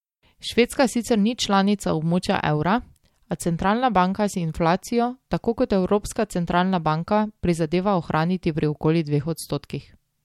Švedska sicer ni članica območja evra, a centralna banka si inflacijo tako kot Evropska centralna banka prizadeva ohraniti pri okoli dveh odstotkih.